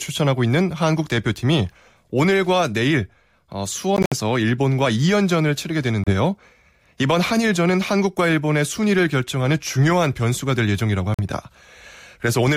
출전하고 있는 한국 대표팀이 오늘과 내일 어, 수원에서 일본과 2연전을 치르게 되는데요. 이번 한일전은 한국과 일본의 순위를 결정하는 중요한 변수가 될 예정이라고 합니다. 그래서